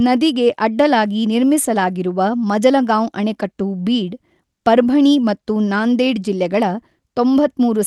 ನದಿಗೆ ಅಡ್ಡಲಾಗಿ ನಿರ್ಮಿಸಲಾಗಿರುವ ಮಜಲಗಾಂವ್ ಅಣೆಕಟ್ಟು ಬೀಡ್, ಪರ್ಭಣಿ ಮತ್ತು ನಾಂದೇಡ್ ಜಿಲ್ಲೆಗಳ ತೊಂಬತ್ತ್ಮೂರು